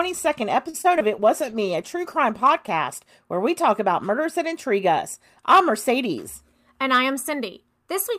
22nd episode of It Wasn't Me, a true crime podcast where we talk about murders that intrigue us. I'm Mercedes. And I am Cindy. This week's